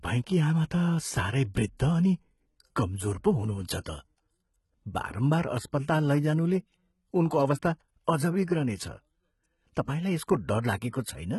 तपाईँकी आमा त साह्रै वृद्ध अनि कमजोर पो हुनुहुन्छ त। बारम्बार अस्पताल लैजानुले उनको अवस्था अझ बिग्रनेछ। तपाईँलाई यसको डर लागेको छैन?